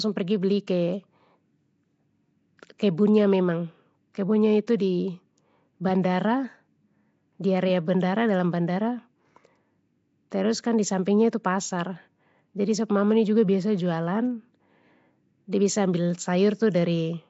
langsung pergi beli ke, kebunnya memang, kebunnya itu di bandara, di area bandara dalam bandara, terus kan di sampingnya itu pasar, jadi sap mama ni juga biasa jualan de biasa ambil sayur tu dari.